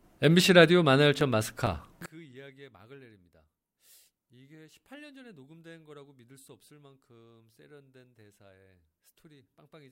MBC 라디오 만화열전 마스카 그 이야기에 막을 내립니다. 이게 18년 전에 녹음된 거라고 믿을 수 없을 만큼 세련된 대사에 스토리 빵빵이지